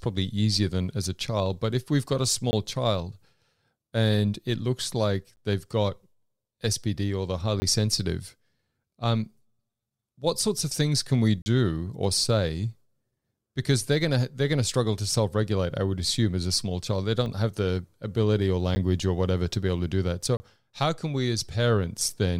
probably easier than as a child. But if we've got a small child and it looks like they've got SPD or the highly sensitive, um, what sorts of things can we do or say because they're gonna they're gonna struggle to self regulate. I would assume as a small child, they don't have the ability or language or whatever to be able to do that. So how can we as parents then